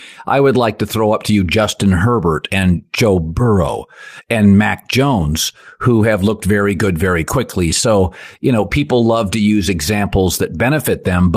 I would like to throw up to you Justin Herbert and Joe Burrow and Mac Jones, who have looked very good very quickly. So, you know, people love to use examples that benefit them,